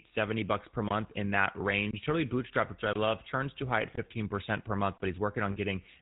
70 bucks per month in that range. Totally bootstrapped, which I love. Churns too high at 15% per month, but he's working on getting